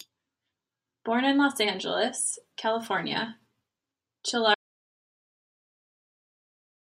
Born in Los Angeles, California, Chillar